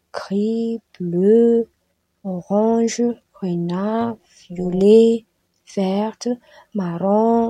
gry, bleu, ôranzy, grena, viôle, verta, maron,